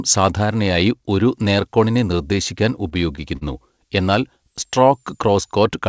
സാധാരണയായി ഒരു നേർകോണിനെ നിർദ്ദേശിക്കാൻ ഉപയോഗിക്കുന്നു, എന്നാൽ സ്ട്രോക്ക് ക്രോസ്കോർട്ട്